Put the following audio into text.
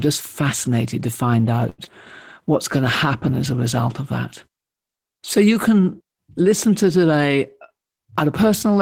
just fascinated to find out what's going to happen as a result of that. So you can listen to today at a personal